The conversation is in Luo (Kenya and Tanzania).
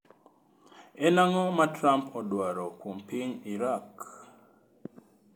En ang’o ma Trump odwaro kuom piny Iraq?